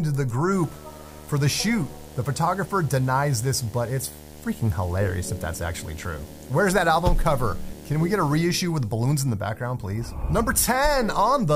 the group for the shoot. The photographer denies this, but it's freaking hilarious if that's actually true. Where's that album cover? Can we get a reissue with balloons in the background, please? Number 10 on the